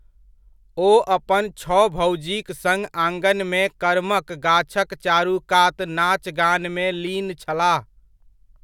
ओ अपन छओ भौजीक सङ्ग आङनमे करमक गाछक चारूकात नाचगानमे लीन छलाह।